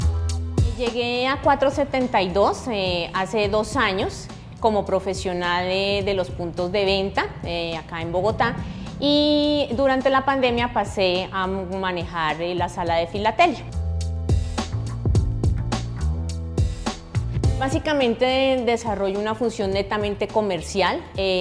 Llegué a 472 eh, hace dos años como profesional de, los puntos de venta eh, acá en Bogotá y durante la pandemia pasé a manejar eh, la sala de filatelia. Básicamente desarrollo una función netamente comercial eh,